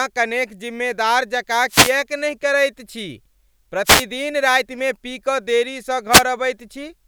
कनेक जिम्मेदार जकाँ किएक नहि करैत छी? प्रतिदिन रातिमे पी कऽ देरीसँ घर अबैत छी।